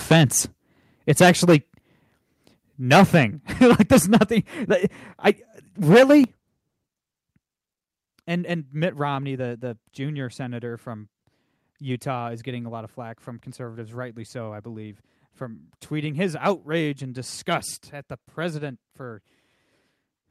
offense. It's actually nothing. like there's nothing. I really and and Mitt Romney, the the junior senator from Utah, is getting a lot of flack from conservatives, rightly so, I believe, from tweeting his outrage and disgust at the president for